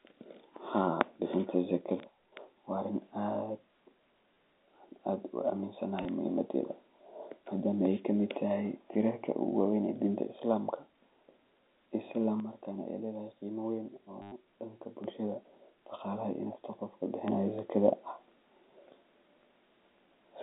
Haa, bixinta zakada waa arrin aan aad u aaminsanahay muhiimaddeeda, maadaama ay ka mid tahay tiirarka ugu waaweyn ee diinta Islaamka, isla markaana ay leedahay qiimo weyn oo dhanka bulshada, dhaqaalaha, iyo nafta qofka bixinaya zakada ah.